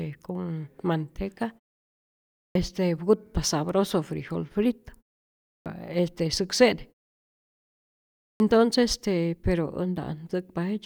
con manteca, este putpa sabroso frijol frito, pa este säk se'te, entonces este pero ät nta'at ntzäkpa jejtzye